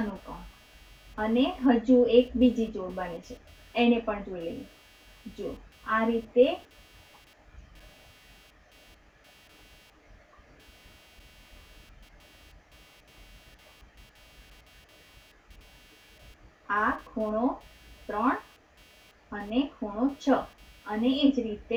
અનુપમ અને હજુ એક બીજી જોડ બને છે એને પણ જોઈ લઈએ જો આ રીતે આ ખૂણો ત્રણ અને ખૂણો છ અને એ જ રીતે